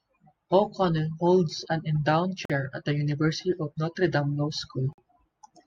O'Connell holds an endowed chair at the University of Notre Dame Law School.